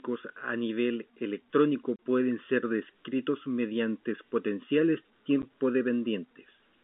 a nivel electrónico pueden ser descritos mediante potenciales tiempo-dependientes.